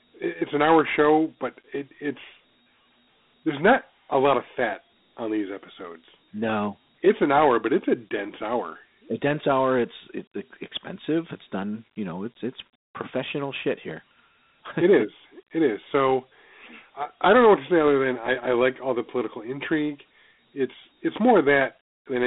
it's an hour show, but it, it's there's not a lot of fat on these episodes. No it's an hour, but it's a dense hour. A dense hour. It's it, it expensive. It's done. You know, it's it's professional shit here. it is. It is. So I, I, don't know what to say other than I, I like all the political intrigue. It's it's more that than